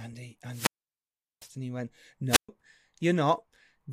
Andy, And he went, no, you're not.